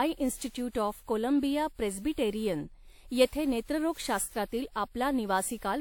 I Institute of Columbia Presbyterian येथे नेत्ररोगशास्त्रातील आपला निवासीकाल